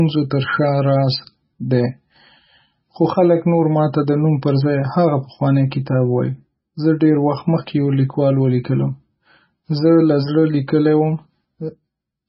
تر شا راز" دی، خو خلک نور ماته د نوم پر ځای، "هغه پخوانی کتاب" وايي. زه ډېر وخت مخکې یو لیکوال ولیکم، هغه زه له زړه لیکلی وم.